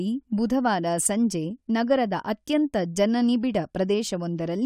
ಬುಧವಾರ ಸಂಜೆ ನಗರದ ಅತ್ಯಂತ ಜನನಿಬಿಡ ಪ್ರದೇಶವೊಂದರಲ್ಲಿ